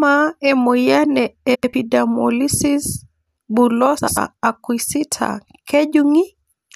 Amaa emoyian e epidermolysis bullosa acquisita kejungi?